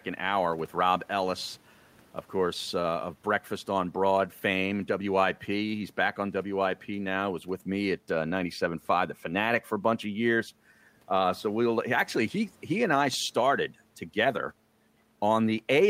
hour with Rob Ellis, of course, uh, of Breakfast on Broad fame, WIP. He's back on WIP now. Was with me at uh, 97.5, the Fanatic, for a bunch of years. Uh, so we'll actually he he and I started together on the